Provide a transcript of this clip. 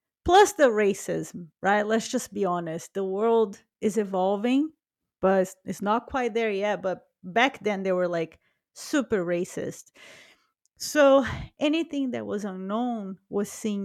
plus the racism, right? Let's just be honest. The world is evolving, but it's not quite there yet. But back then, they were like super racist. So anything that was unknown was seen